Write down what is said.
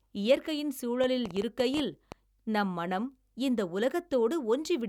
இயற்கையின் சூழலில் இருக்கையில் நம் மனம் இந்த உலகத்தோடு